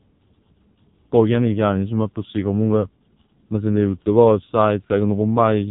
Pò chianu chianu dicimm accussì comunque m' sentev, sai staje cu nu cumpagn, t'